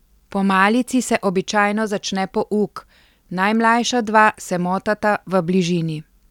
Po malici se običajno začne pouk, najmlajša dva se motata v bližini.